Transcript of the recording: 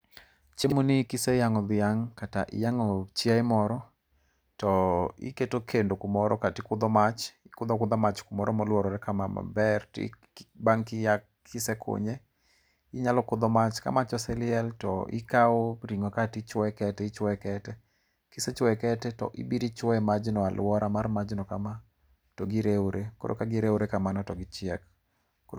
Chiemo ni kiseyang'o dhiang kata yang'o chiaye moro to iketo kendo kumoro kaeto ikudho mach. Ikudho akudha mach kumoro moluorore ka maber. Bang' kisekunye inyalo kudho mach. Ka mach oseliel to ikaw ring'o kaeto ichwoe kete ichwoe kete. Kisechwoe kete to ibiro ichwoe majno aluora mar majno kama to girewore. Koro kagi rewpre kamano to gichiek. Koro